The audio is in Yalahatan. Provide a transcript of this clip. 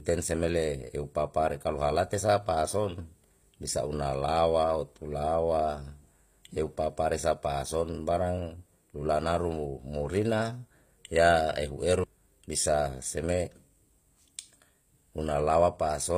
intense mele eu papare kalu halate sa pa'a son bisa una lawa otu lawa leu papare sa pa'a son barang hulanaru mu murina ya ehu eru bisa seme unalawa pa'a